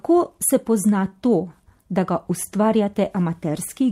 se pozna to, da ga ustvarjate amaterski